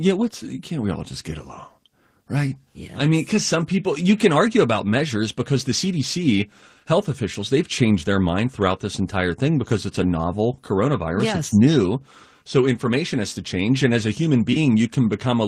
yeah, what's can't we all just get along? Right? Yeah. I mean, because some people you can argue about measures because the CDC health officials, they've changed their mind throughout this entire thing because it's a novel coronavirus. Yes. It's new. So information has to change. And as a human being, you can become a